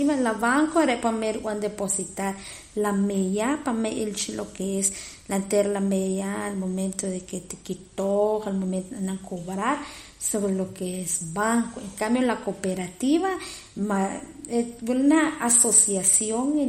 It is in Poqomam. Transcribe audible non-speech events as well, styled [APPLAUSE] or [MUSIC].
la banco re' pa mero na b'an depositar la meeya pa me n'ila cha lo que es oontera la meeya al momento reh ti kitoj al momento na naam cobrar en lo que es banco en cambio la cooperativa [HESITATION] wila janaj asociación